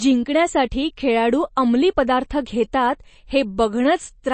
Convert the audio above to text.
जिंकण्यासाठी खेळाडू अंमली पदार्थ घेतात हे बघणंच